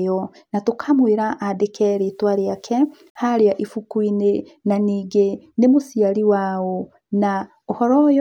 na tũkamwira aandĩke rĩtwa rĩake harĩa ibũku-inĩ na ningĩ nĩ mũciari waũ na ũhoro ũyũ